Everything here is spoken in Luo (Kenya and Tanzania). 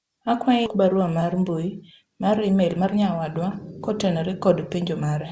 akwayi barua mar mbui mar email mar nyawadwa kotenore kod penjo mare